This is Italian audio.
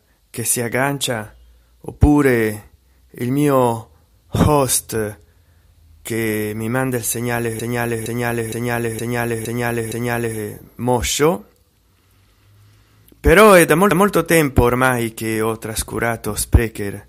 che si aggancia oppure il mio host che mi manda il segnale moscio. Però è da molto tempo ormai che ho trascurato Sprecher